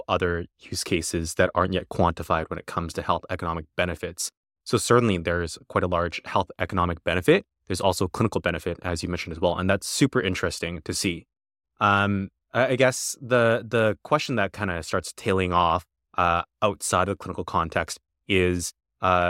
other use cases that aren't yet quantified when it comes to health economic benefits. So, certainly, there's quite a large health economic benefit. There's also clinical benefit, as you mentioned as well. And that's super interesting to see. Um, I guess the, the question that kind of starts tailing off uh, outside of the clinical context is uh,